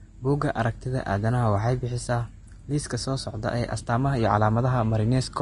Bugaa aragtida aDdanaha waxay bixisaa liiska soo socda ee astamaha iyo calaamadaha Marinesco